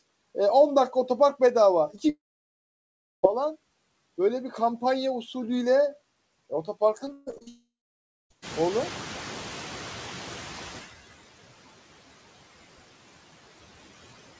e, 10 dakika otopark bedava. iki falan. Böyle bir kampanya usulüyle e, otoparkın da iş oğlum.